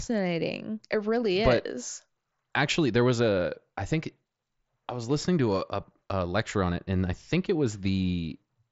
fascinating. It really is. Actually, there was a I think I was listening to a, a, a lecture on it, and I think it was the